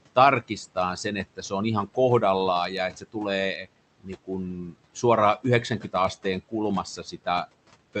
tarkistaa sen, että se on ihan kohdallaan, ja että se tulee niin kuin suoraan 90 asteen kulmassa sitä